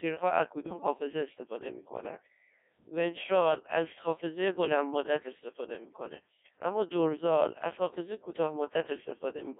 مسیرها از کدوم حافظه استفاده میکنن ونترال از حافظه بلند مدت استفاده میکنه اما دورزال از حافظه کوتاه مدت استفاده